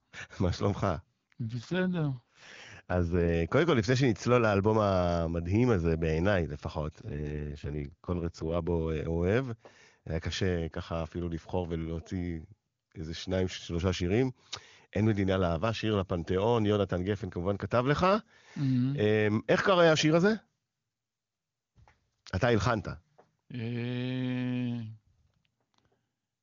מה שלומך? בסדר. אז אה, קודם כל, לפני שנצלול לאלבום המדהים הזה, בעיניי לפחות, אה, שאני כל רצועה בו אוהב, היה קשה ככה אפילו לבחור ולהוציא איזה שניים, שלושה שירים. אין מדינה לאהבה, שיר לפנתיאון, יונתן גפן כמובן כתב לך. Mm-hmm. איך קרה השיר הזה? אתה הלחנת. אה,